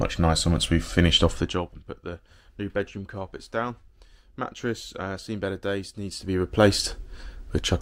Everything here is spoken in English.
much nicer once we've finished off the job and put the new bedroom carpets down. Mattress, uh, seen better days, needs to be replaced. Chucker